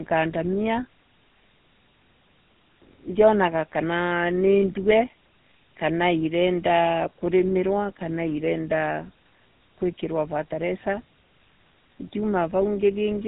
ngundamia. Ngionaya kana nindue. kana irendwa kurimirwa kana irenda gwikirwa nateresa. riiu